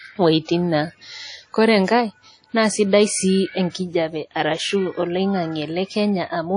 wuetin naa. Kore enkai naa sidai sii enkijape arashu oloing'ang'e le Kenya amu